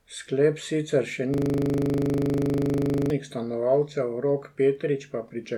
Sklep sicer še odvetnik stanovalcev Rok Petrič pa